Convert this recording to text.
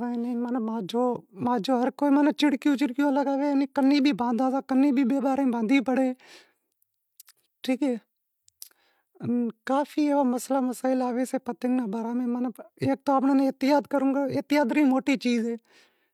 کافی مسئلا مسائل آوی سیں پتنگ رے باراں ماں ماناں ایک تو آپاں ناں احتیاث کرنڑو پڑشے، احتیاچ ایک موٹی چیز اے،